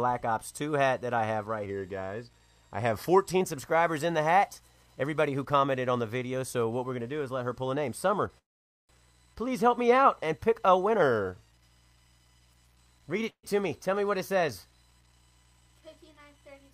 Black Ops 2 hat that I have right here, guys. I have 14 subscribers in the hat, everybody who commented on the video. So what we're going to do is let her pull a name. Summer, please help me out and pick a winner. Read it to me. Tell me what it says. Cookie Knife 37.